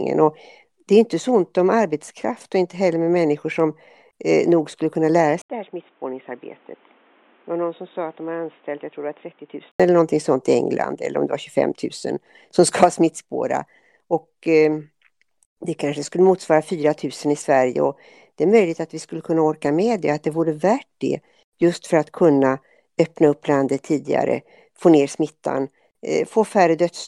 Och det är inte så ont om arbetskraft och inte heller med människor som eh, nog skulle kunna lära sig det här smittspårningsarbetet. Det var någon som sa att de har anställt, jag tror det var 30 000 eller någonting sånt i England, eller om det var 25 000, som ska smittspåra. Och eh, det kanske skulle motsvara 4 000 i Sverige och det är möjligt att vi skulle kunna orka med det, att det vore värt det just för att kunna öppna upp landet tidigare, få ner smittan, eh, få färre dödstal